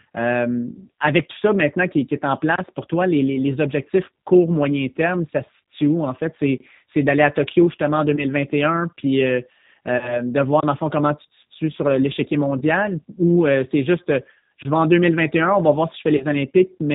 Euh, avec tout ça maintenant qui, est en place, pour toi, les, objectifs court, moyen terme, ça se situe où en fait? C'est d'aller à Tokyo justement en 2021, puis euh, euh, de voir dans le fond comment tu te situes sur l'échiquier mondial, ou c'est juste je vais en 2021, on va voir si je fais les Olympiques, mais